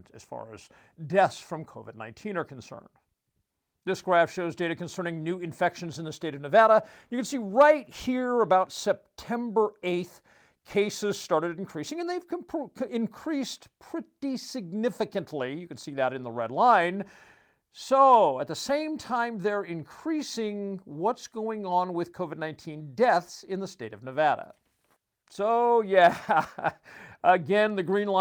as far as deaths from COVID 19 are concerned. This graph shows data concerning new infections in the state of Nevada. You can see right here about September 8th cases started increasing, and they've comp- increased pretty significantly. You can see that in the red line. So, at the same time, they're increasing what's going on with COVID 19 deaths in the state of Nevada. So, yeah, again, the green line